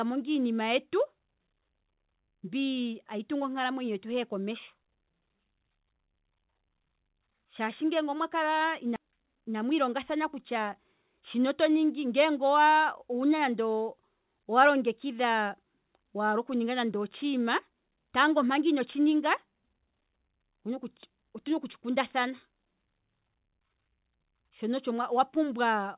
ngaa iinima yetu, mbi ayi tungu onkalamwenyo hetu hee komesho, shaashi nge omwakala inamwiilongathana kutya, shino to ningi, ngeenge owa kala walongekidha waala nande otshiima, tango manga ino tshininga, otuna oku tshikundathana shono otsho mwapumbwa